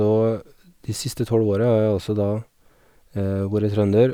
de siste tolv åra har jeg altså da vore trønder.